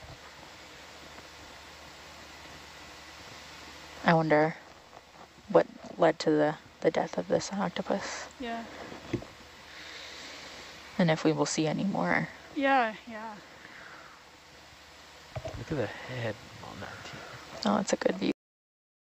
I wonder what led to the, the death of this octopus. Yeah. And if we will see any more. Yeah, yeah. Look at the head on that Oh, it's a good view